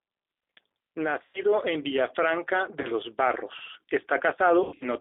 Nacido en Villafranca de los Barros, está casado y no